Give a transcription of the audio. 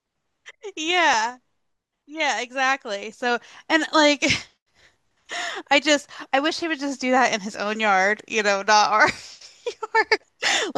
yeah, yeah, exactly. So, and like, I just, I wish he would just do that in his own yard, you know, not our yard.